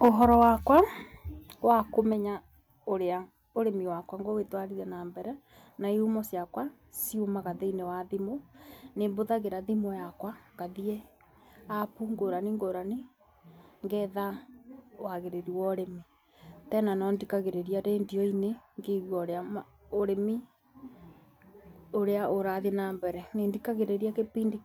Ũhoro wakwa wa kũmenya ũrĩa ũrĩmi wakwa ngũũtwarithia na mbere na ihumo ciakwa ciumaga thĩinĩ wa thimũ. Nĩ bũthagĩra thimũ yakwa ngathiĩ app ngũrani ngũrani ngetha wagĩrĩru wa ũrĩmi. Tena no thikagĩriria rendio-inĩ ngĩigua ũrĩa ũrĩmi ũrathiĩ na mbere, nĩ thikagĩrĩria gĩbindĩ